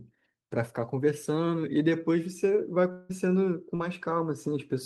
para ficar conversando, e depois você vai conhecendo com mais calma, assim, as